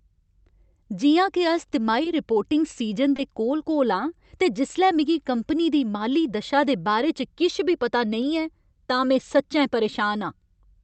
जि'यां के अस तिमाही रिपोर्टिंग सीजन दे कोल कोल आं ते जिसलै मिगी कंपनी दी माली दशा दे बारे च किश बी पता नेईं ऐ तां में सच्चैं परेशान आं।